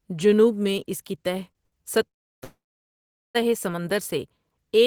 جنوب میں اس کی تہہ سطح سمندر سے